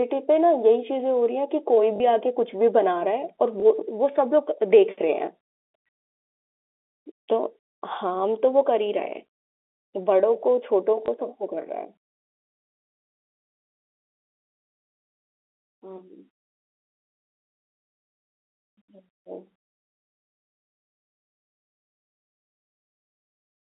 पे ना यही चीजें हो रही हैं कि कोई भी आके कुछ भी बना रहा है और वो वो सब लोग देख रहे हैं तो हार्म तो वो कर ही रहा है बड़ों को छोटों को सबको कर रहा है हम्म हम्म,